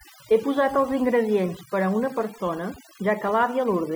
He posat els ingredients per a una persona, ja que l'àvia Lourdes